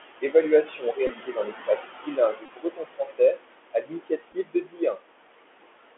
Évaluation réalisée dans les classes bilingues breton-français à l’initiative de Dihun.